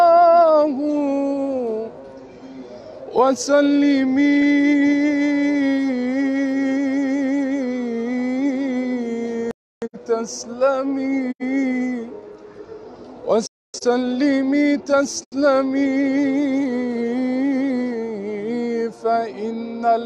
وسلمي تسلمي وسلمي تسلمي فإن